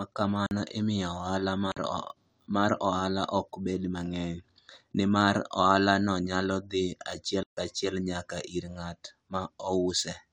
kamano miyo ohala mar ohala ok bed mang'eny, nimar ohalano nyalo dhi achiel kachiel nyaka ir ng'at ma ouse.